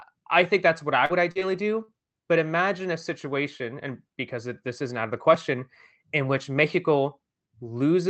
I think that's what I would ideally do. But imagine a situation, and because it, this isn't out of the question, in which Mexico loses